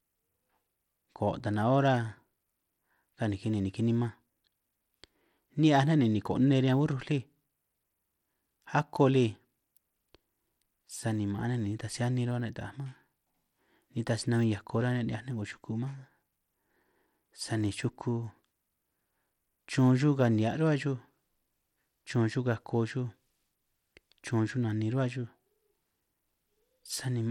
koo', taj naj ora kaniki ni niki nimanj, ni'hiaj ne' ni niko' nnee riñan urrúj lí ako lí, sani maan ne' ni nitaj si anin ruhua ne' taaj mánj, nitaj si nahuin hiako ruhua ne' ni'hiaj ne' 'ngo yuku mánj, sani yuku chrun xuj ka nihia' ruhua xuj chrun xuj kako xuj, chrun xuj nanin ruhua xuj, sani